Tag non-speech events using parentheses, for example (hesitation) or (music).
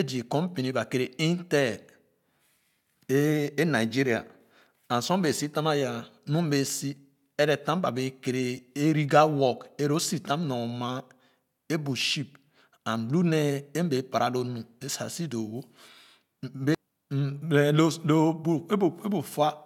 zii compini ba kerɛ intell é Nigeria and sor m bee sitam a yah nu m bee so ɛrɛ tam bɛ bee kɛrɛ é riga nork é loo sitam nɔr maa é bu ship and m lu nee é m bee para lo nu sa si doowo m (hesitation) é bu fa